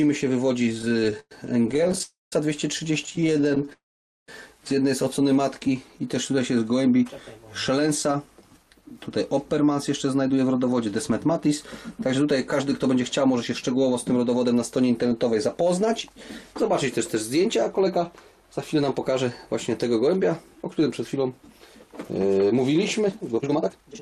się wywodzi z Engelsa 231, z jednej z oceny matki i też tutaj się z gołębi Szelensa Tutaj Oppermans jeszcze znajduje w rodowodzie Desmet Matis. Także tutaj każdy, kto będzie chciał, może się szczegółowo z tym rodowodem na stronie internetowej zapoznać. Zobaczyć też też zdjęcia, a kolega za chwilę nam pokaże właśnie tego gołębia, o którym przed chwilą yy, mówiliśmy. Już go, już go ma, tak? 10, już, tak? tak? już mamy tego gołębia.